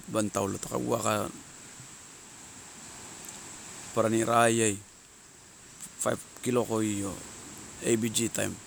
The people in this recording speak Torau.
abani taulo, taka uwaka aparani rai ei, five kiloko io abg time